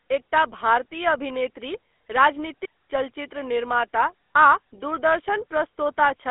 एकटा भारतीय अभिनेत्री, राजनीतिज्ञ, चलचित्र निर्माता, आ दूरदर्शन प्रस्तोता